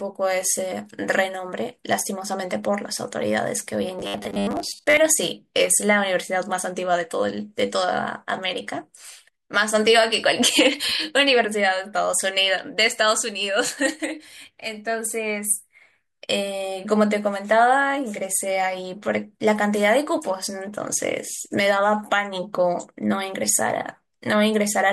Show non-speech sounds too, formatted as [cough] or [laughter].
poco ese renombre, lastimosamente por las autoridades que hoy en día tenemos. Pero sí, es la universidad más antigua de todo el- de toda América. Más antigua que cualquier [laughs] universidad de Estados Unidos, de Estados Unidos. [laughs] Entonces. Eh, como te comentaba, ingresé ahí por la cantidad de cupos, ¿no? entonces me daba pánico no ingresar a, no ingresar a